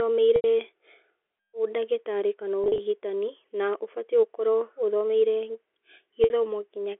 ũthomeire kana ũndagĩtarĩ kana ũrigitani, na ũbatie gũkorwo ũthomeire gĩthomo nginya